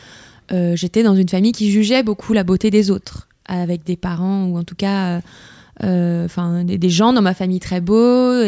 j'étais dans une famille qui jugeait beaucoup la beauté des autres, avec des parents ou en tout cas... des, gens dans ma famille très beaux